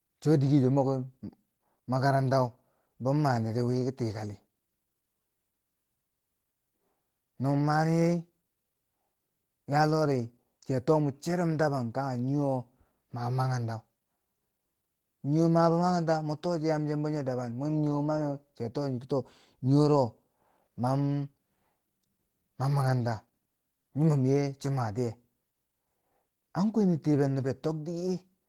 cho dike cho moko makarantau ban maniri, wi ki tikali, no mariri yaa loh ri chiya too mon cherum daban kanghe niwo mabo makarantau, niwo mabo makaranta mwa too yamchembo dabam, no nwo mameu, chi toki to niuwo, mam mam makaranta, nyimom ye chi matiye. An kweni tiber nobeb tok dike